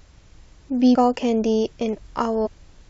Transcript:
Bebe Skull Candy and Owl